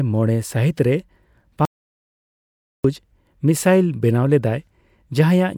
ᱢᱚᱲᱮ ᱥᱟᱹᱦᱤᱛ ᱨᱮ, ᱠᱨᱩᱡᱽ ᱢᱤᱥᱟᱭᱤᱞ ᱵᱮᱱᱟᱣ ᱞᱮᱫᱟᱭ, ᱡᱟᱦᱟᱸᱭᱟᱜ